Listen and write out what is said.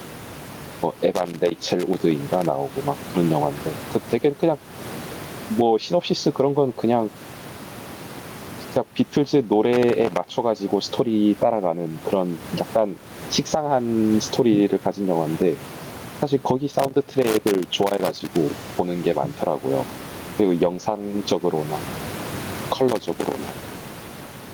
뭐 에반 레이첼 우드인가 나오고 막 그런 영화인데 그 되게 그냥 뭐 시놉시스 그런 건 그냥 진짜 비틀즈 노래에 맞춰가지고 스토리 따라가는 그런 약간 식상한 스토리를 가진 영화인데 사실 거기 사운드 트랙을 좋아해가지고 보는 게 많더라고요. 그리고 영상적으로나 컬러적으로나.